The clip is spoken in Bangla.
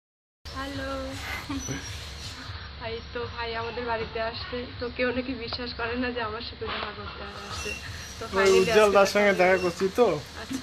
হ্যালো এই তো ভাই আমাদের বাড়িতে আসছে তো কেউ নাকি বিশ্বাস করে না যে আমার সাথে দেখা করতে আসছে তো উজ্জ্বল তার সঙ্গে দেখা করছি তো